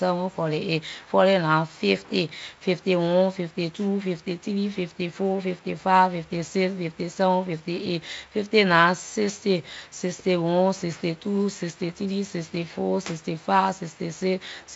forty-eight, forty-nine, fifty, fifty-one, fifty-two, fifty-three, fifty-four, fifty-five, fifty-six, fifty-seven, fifty-eight, fifty-nine, sixty, sixty-one, sixty-two, sixty-three, sixty-four, sixty-five, sixty-six,